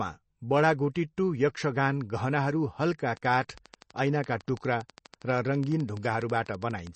बडागुटिट्टू यक्षगान गहनाहरू हल्का काठ, ऐनाका टुक्रा र रङ्गीन ढुङ्गाहरूबाट बनाइन्छन्।